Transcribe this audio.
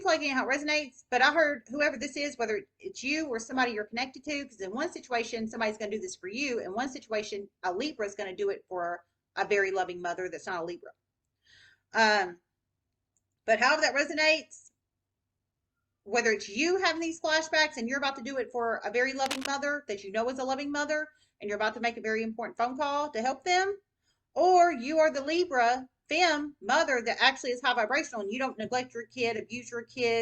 plug in how it resonates. But I heard whoever this is, whether it's you or somebody you're connected to, because in one situation, somebody's going to do this for you. In one situation, a Libra is going to do it for a very loving mother that's not a Libra. Um, but however that resonates, whether it's you having these flashbacks and you're about to do it for a very loving mother that you know is a loving mother, and you're about to make a very important phone call to help them, or you are the Libra fem mm-hmm. mother that actually is high vibrational and you don't neglect your kid, abuse your kids,